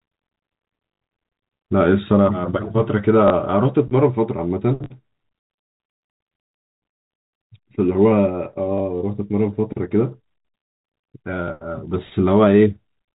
لا بس انا بقى فتره كده آه، رحت اتمرن فتره عامه فاللي هو اه رحت اتمرن فتره كده آه بس اللي هو ايه